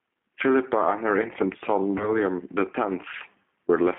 Philippa and her infant son William the Tenth were